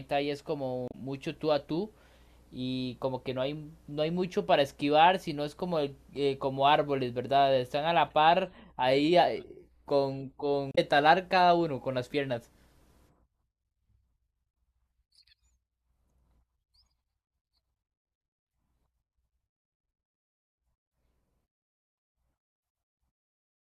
Thai es como mucho tú a tú y como que no hay no hay mucho para esquivar, sino es como el- eh, como árboles, ¿verdad? Están a la par ahí ah, con con de talar cada uno con las piernas.